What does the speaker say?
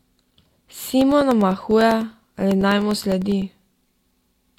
Simon omahuje, ali naj mu sledi.